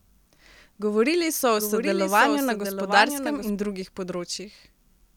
Govorili so o sodelovanju na gospodarskem in drugih področjih.